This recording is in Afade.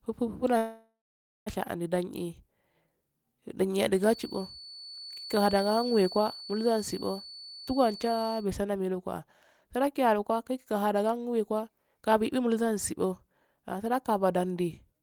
hufufu da shandi danye, danye ya jigadubo kuhadan wadune ive ge mulhansi go tuguwa daa nesanome yelsuwa surasi a luguwa ki wohandaku wega gami dul si do asuranka abadan di